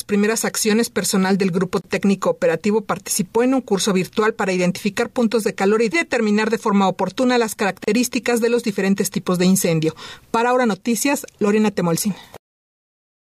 primeras acciones, personal del Grupo Técnico Operativo participó en un curso virtual para identificar puntos de calor y determinar de forma oportuna las características de los diferentes tipos de incendio. Para Ahora Noticias, Lorena Temolcina.